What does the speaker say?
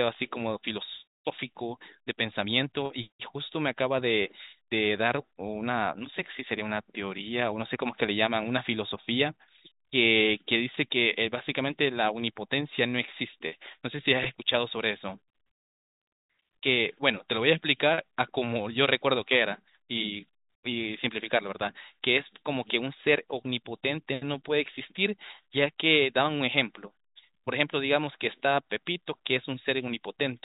así como filosófico de pensamiento y justo me acaba de, de dar una, no sé si sería una teoría o no sé cómo es que le llaman, una filosofía que, que dice que eh, básicamente la omnipotencia no existe. No sé si has escuchado sobre eso. que, bueno, te lo voy a explicar a como yo recuerdo que era y, y simplificarlo, ¿verdad? Que es como que un ser omnipotente no puede existir, ya que daban un ejemplo. Por ejemplo, digamos que está Pepito, que es un ser omnipotente,